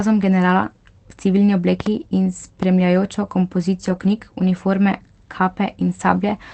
generala v civilni obleki in s spremljajočo kompozicijo knjig, uniforme, kape in sablje